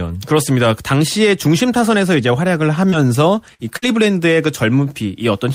의원. 그렇습니다. 그 당시에 중심 타선에서 이제 활약을 하면서 이클리블랜드의그 젊은 피, 이 그 어떤